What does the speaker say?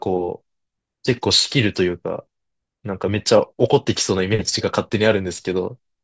こう、結構仕切るというか。なんかめっちゃ怒ってきそうなイメージが勝手にあるんですけど。